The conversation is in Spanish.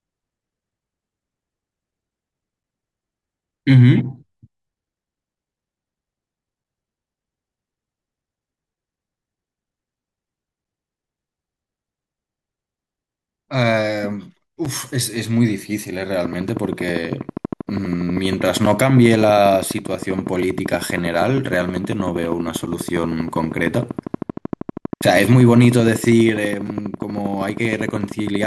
Eh, uf, es, es muy difícil, eh, realmente, porque mm, mientras no cambie la situación política general, realmente no veo una solución concreta. O sea, es muy bonito decir eh, como hay que reconciliarse